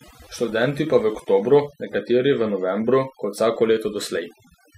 Študenti pa v oktobru, nekateri v novembru, kot vsako leto doslej.